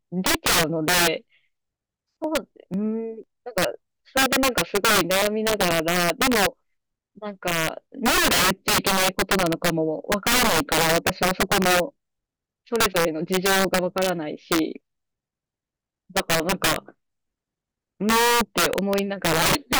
出ちゃうので、そう、うーん、なんか、それでなんかすごい悩みながら、でも、なんか、何が言っちゃいけないことなのかもわからないから、私はそこの、それぞれの事情がわからないし、だからなんか、うーんって思いながら、なん